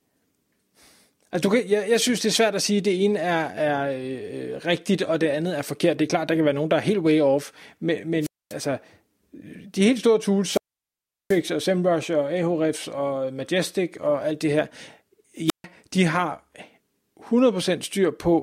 Altså, du kan, jeg, jeg synes, det er svært at sige, at det ene er, er øh, rigtigt, og det andet er forkert. Det er klart, der kan være nogen, der er helt way off, men, men altså, de helt store tools og SEMrush og Ahrefs og Majestic og alt det her, ja, de har 100% styr på,